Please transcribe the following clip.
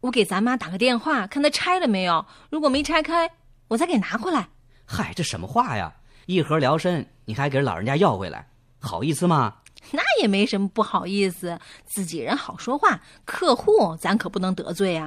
我给咱妈打个电话，看她拆了没有。如果没拆开，我再给拿过来。嗨，这什么话呀？一盒疗身你还给老人家要回来，好意思吗？那也没什么不好意思，自己人好说话，客户咱可不能得罪啊。